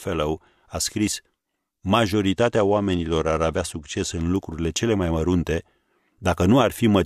Longfellow a scris Majoritatea oamenilor ar avea succes în lucrurile cele mai mărunte dacă nu ar fi